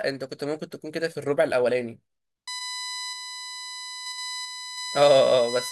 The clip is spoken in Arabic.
انت كنت ممكن تكون كده في الربع الاولاني اه اه اه، بس